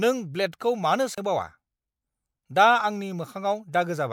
नों ब्लेडखौ मानो बावआ? दा आंनि मोखांआव दागो जाबाय!